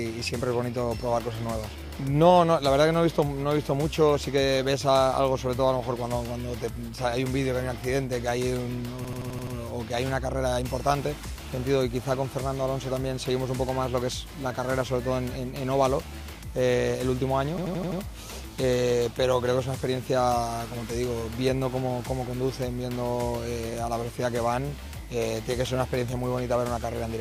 y, siempre es bonito probar cosas nuevas. No, la verdad que no he visto, no he visto mucho, sí que ves algo, sobre todo a lo mejor cuando, cuando hay un vídeo de hay un accidente que hay o que hay una carrera importante, sentido, y quizá con Fernando Alonso también seguimos un poco más lo que es la carrera, sobre todo en, en, óvalo, eh, el último año, eh, pero creo que es una experiencia, como te digo, viendo cómo, conducen, viendo eh, a la velocidad que van, eh, tiene que ser una experiencia muy bonita ver una carrera en